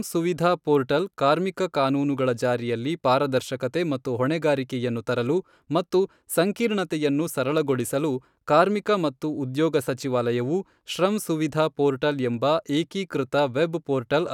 Suvidha portal ಕಾರ್ಮಿಕ ಕಾನೂನುಗಳ ಜಾರಿಯಲ್ಲಿ ಪಾರದರ್ಶಕತೆ ಮತ್ತು ಹೊಣೆಗಾರಿಕೆಯನ್ನು ತರಲು ಮತ್ತು ಸಂಕೀರ್ಣತೆಯನ್ನು ಸರಳಗೊಳಿಸಲು ಕಾರ್ಮಿಕ ಮತ್ತು ಉದ್ಯೋಗ ಸಚಿವಾಲಯವು ಶ್ರಮ್ ಸುವಿಧಾ ಪೋರ್ಟಲ್ ಎಂಬ ಏಕೀಕೃತ ವೆಬ್ ಪೋರ್ಟಲ್